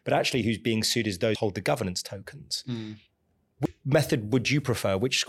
but actually who's being sued is those hold the governance tokens. Mm. method would you prefer? Which school